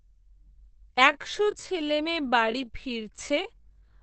একশো ছেলেমেয়ে বাড়ি ফিরছে,